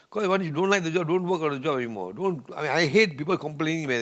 cause if you don't like the job don't work on the job anymore don't I hate people complaining where